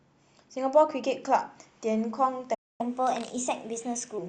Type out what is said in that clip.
Singapore Cricket Club Tian Kong Temple and Essec Business School